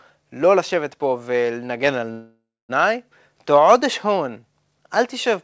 לא לשבת פה ולנגן על נאי? תעודש הון, אל תשב